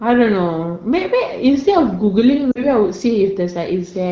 I don't know maybe instead of Googling maybe I would say if there's like is there